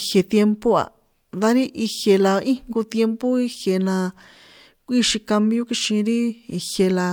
ijie tiempo a, ndá ri ijie la íjnko tiempo ri ijie na, kꞌuíxin cambio kixin ri ijie la,